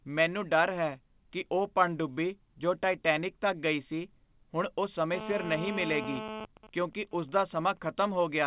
ਮੈਨੂੰ ਡਰ ਹੈ ਕੀ ਉਹ ਪਣਡੁੱਬੀ ਜੋ ਟਾਇਟੈਨਿਕ ਤੱਕ ਗਈ ਸੀ, ਹੁਣ ਉਹ ਸਮੇਂ ਸਿਰ ਨਹੀਂ ਮਿਲੇਗੀ ਕਿਉਂਕਿ ਉਸਦਾ ਸਮਾਂ ਖ਼ਤਮ ਹੋ ਗਿਆ